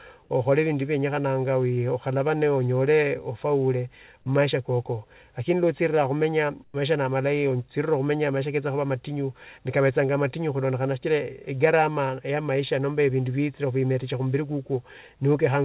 Okhole vindu vyenyekhananga wi, okhavala na onyele ofaule mu maisha koko. Lakini lwo atsirira khumenya maisha malayi otsirire khumenya maisha ketsa khuva matinye, ni kavetsanga matinyu khulandekhana shichira e gharama ya maisha nomba vundu vjtsira khwimetesha khu mumbiri kukwo no ke khanga